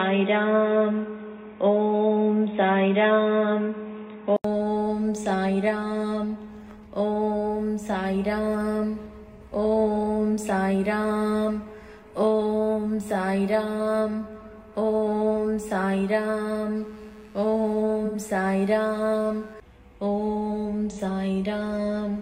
सायराम ॐ सम ॐ सा ॐ सायराम ॐराम ॐराम